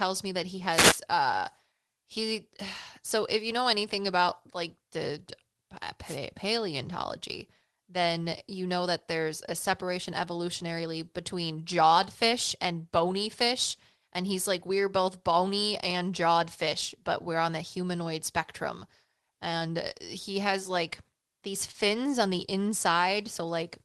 tells me that he has uh he so if you know anything about like the paleontology, then you know that there's a separation evolutionarily between jawed fish and bony fish and he's like, We're both bony and jawed fish, but we're on the humanoid spectrum. And he has like these fins on the inside, so like